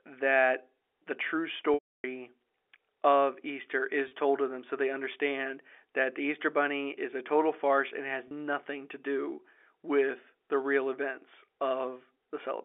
that the true story of Easter is told to them so they understand that the Easter Bunny is a total farce and has nothing to do with the real events of the